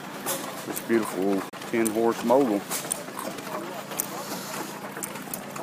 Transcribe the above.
This beautiful 10 horse mogul.